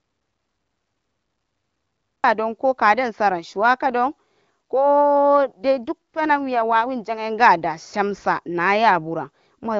ya'a don koka insaran shuwakadon ko'o dai duk penan wi awawin ja'in kada shemsa nayaburan,